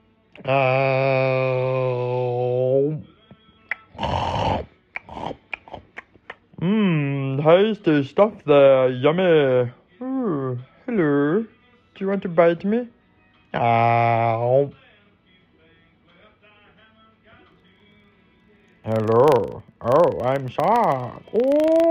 Mmm, tasty stuff there, yummy. Ooh, hello, do you want to bite me? Ow. Hello. Oh, I'm shark. Oh,